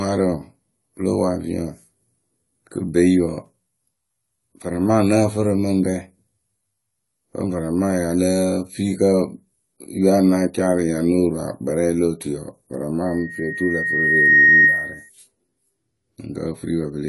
wǝǝ pɨ lóo pwo aviyɔŋyǝ kɨ be yi wǝǝ varamaa ŋ nǝ́ǝ rɨ mɨ ŋ rɛ. Vǝ́ varamayǝ ya lǝ́ǝ fii kǝ́ yǝ we ŋ ya ŋ náa caa rɨ ŋ ya ŋ nóo ru akpɛrɛyǝ lo otuyǝ wǝǝ varamayǝ ŋ mɨ fii oturu lǝ fɨ rɨ re rɨ wuruwǝ láa rɛ. mɨŋkǝ́ ofuripǝ pɨ lée